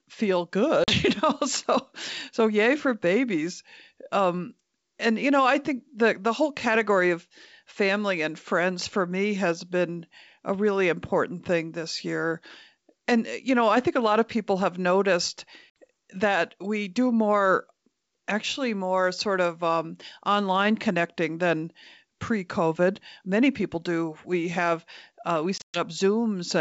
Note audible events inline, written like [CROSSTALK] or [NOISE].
feel good, [LAUGHS] you know. So, so yay for babies. Um, and you know, I think the the whole category of family and friends for me has been a really important thing this year. And you know, I think a lot of people have noticed that we do more, actually more sort of um, online connecting than pre-COVID. Many people do. We have uh, we set up Zooms